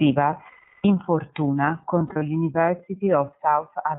si ri-infortuna contro University of South